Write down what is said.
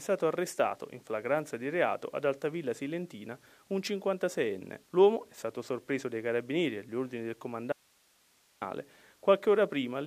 stato arrestato in flagranza di reato ad Altavilla Silentina un 56enne. L'uomo è stato sorpreso dai carabinieri agli ordini del comandante Geminale qualche ora prima